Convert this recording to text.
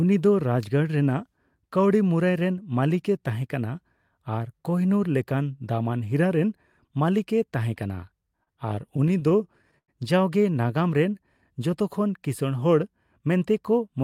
ᱩᱱᱤ ᱫᱚ ᱨᱟᱡᱜᱟᱲ ᱨᱮᱱᱟᱜ ᱠᱟᱹᱣᱰᱤ ᱢᱩᱨᱟᱹᱭ ᱨᱮᱱ ᱢᱟᱹᱞᱤᱠ ᱮ ᱛᱟᱸᱦᱮ ᱠᱟᱱᱟ ᱟᱨ ᱠᱳᱦᱤᱱᱩᱨ ᱞᱮᱠᱟᱱ ᱫᱟᱢᱟᱱ ᱦᱤᱨᱟᱹ ᱨᱮᱱ ᱢᱟᱹᱞᱤᱠ ᱮ ᱛᱟᱸᱦᱮ ᱠᱟᱱᱟ ᱟᱨ ᱩᱱᱤ ᱫᱚ ᱡᱟᱣᱜᱮ ᱱᱟᱜᱟᱢ ᱨᱮᱱ ᱡᱚᱛᱚᱠᱷᱚᱱ ᱠᱤᱥᱟᱹᱲ ᱦᱚᱲ ᱢᱮᱱᱛᱮ ᱠᱚ